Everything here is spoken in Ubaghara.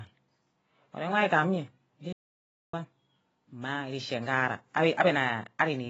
orem wor gam iye mme wor mma erechi ngara abbe na ari nne